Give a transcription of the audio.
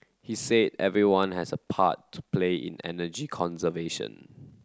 he said everyone has a part to play in energy conservation